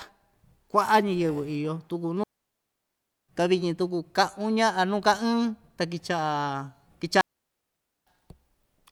kuaꞌa ñiyɨvɨ iyo tuku nuu ta vityin tuku ka uña a nuu ka ɨɨn ta kichaꞌa kichaꞌa‑chi